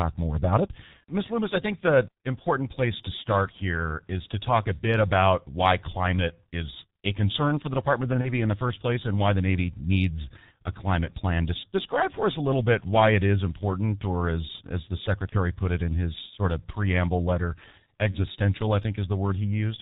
talk more about it. Ms. Loomis, I think the important place to start here is to talk a bit about why climate is a concern for the Department of the Navy in the first place and why the Navy needs a climate plan. Just describe for us a little bit why it is important, or as, as the Secretary put it in his sort of preamble letter, existential, I think is the word he used.